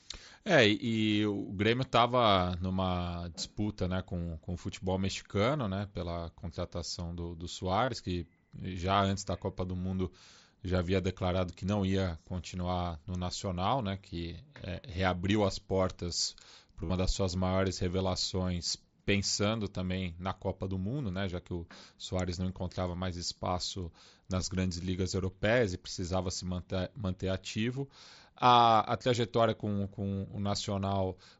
É, e, e o Grêmio estava numa disputa né, com, com o futebol mexicano né, pela contratação do, do Soares, que já antes da Copa do Mundo já havia declarado que não ia continuar no Nacional, né, que é, reabriu as portas para uma das suas maiores revelações, pensando também na Copa do Mundo, né, já que o Soares não encontrava mais espaço nas grandes ligas europeias e precisava se manter, manter ativo. A, a trajetória com, com o Nacional